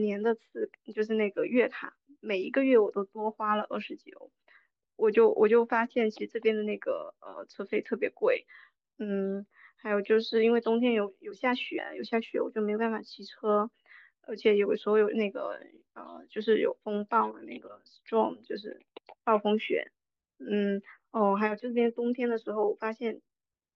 年的次，就是那个月卡，每一个月我都多花了二十几欧，我就我就发现其实这边的那个呃车费特别贵，嗯，还有就是因为冬天有有下雪，有下雪我就没办法骑车。而且有时候有那个呃，就是有风暴的那个 storm，就是暴风雪，嗯，哦，还有这边冬天的时候，我发现